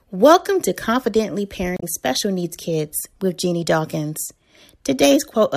Welcome to Confidently Parenting Special Needs Kids with Jeannie Dawkins. Today's quote